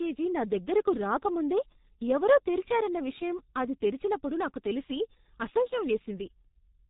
Package నా దగ్గరకు రాకముందే ఎవరో తెరిచారన్న విషయం అది తెరిచినప్పుడు నాకు తెలిసి, అసహ్యం వేసింది.